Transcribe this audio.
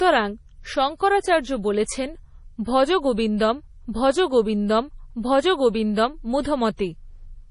সুতরাং শঙ্করাচার্য বলেছেন ভজ গোবিন্দম্ ভজ গোবিন্দম্ ভজ গোবিন্দম্ মূধমতে।